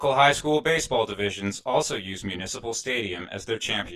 high school baseball divisions also use Municipal Stadium as their championship